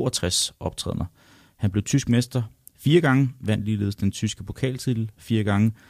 62 optrædener. Han blev tysk mester fire gange, vandt ligeledes den tyske pokaltitel fire gange,